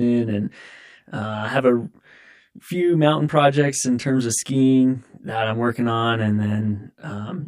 and uh, have a few mountain projects in terms of skiing that I'm working on, and then um,